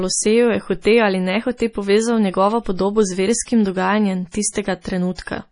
Koloseju je hote ali nehote povezal njegovo podobo z verskim dogajanjem tistega trenutka.